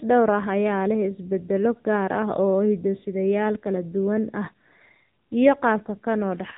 dhowr ah ayaa leh isbeddello gaar ah oo hiddo-sideyaal kala duwan ah iyo qaab kakan oo dhaxal